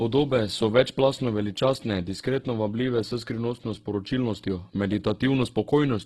podobe so večplastno veličastne, diskretno vabljive s skrivnostno sporočilnostjo, meditativno spokojnostjo